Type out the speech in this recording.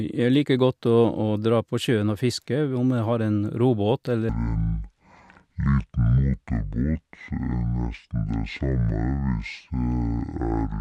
Jeg liker godt å å dra på sjøen og fiske, om jeg har en robåt eller en liten motorbåt, så er det nesten det samme hvis det er